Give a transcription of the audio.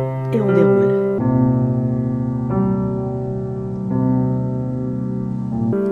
et on déroule.